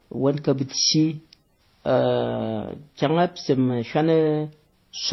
won ku a bn tyy, kyang a pyern njai an hywon